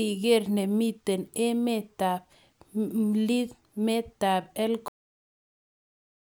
keringer nemitei emetab mlimetab Elgon Mama